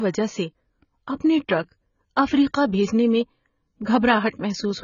وجہ سے اپنے ٹرک افریقہ بھیجنے میں گھبراہٹ محسوس